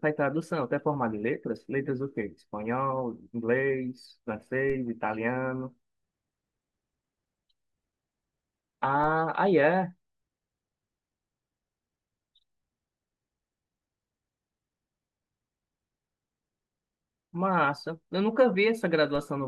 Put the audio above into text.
faz tradução, até formado em letras? Letras o quê? Espanhol, inglês, francês, italiano. Ah, aí é. Massa. Eu nunca vi essa graduação no